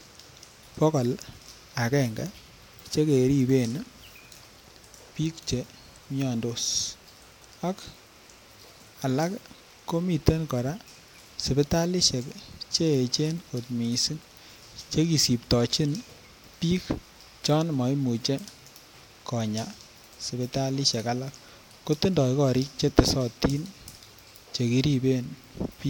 bogol agenge Che keriben bik miandos ak kora komiten sipitalisiek Che echen kot mising Che kisiptechin bik chon moimuche konya sipitalisiek alak kotindoi korik Che tesotinn Che kiriben